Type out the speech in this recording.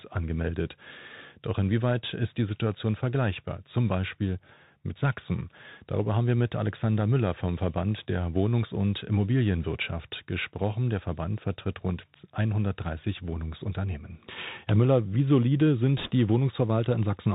angemeldet. Doch inwieweit ist die Situation vergleichbar? Zum Beispiel mit Sachsen. Darüber haben wir mit Alexander Müller vom Verband der Wohnungs- und Immobilienwirtschaft gesprochen. Der Verband vertritt rund 130 Wohnungsunternehmen. Herr Müller, wie solide sind die Wohnungsverwalter in Sachsen